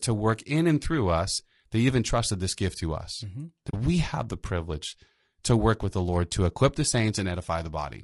to work in and through us that you even trusted this gift to us, mm-hmm. that we have the privilege to work with the Lord to equip the saints and edify the body.